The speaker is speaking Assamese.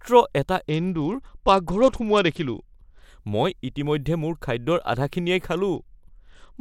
এটা এন্দুৰ পাকঘৰত সোমোৱা দেখিলোঁ। মই ইতিমধ্যে মোৰ খাদ্যৰ আধাখিনিয়েই খালোঁ।